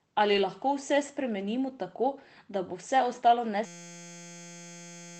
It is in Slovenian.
Ali lahko vse spremenimo tako, da bo vse ostalo